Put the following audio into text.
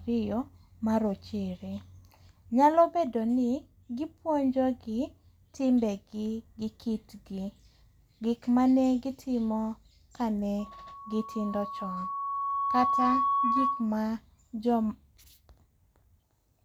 ariyo marochere. Nyalo bedo ni gipuonjo gi timbe gi gi kit gi. Gik manegitimo kane gitindo chon. Kata gik ma joma